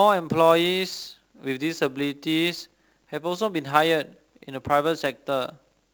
employees with disabilities have also been hired in the private sector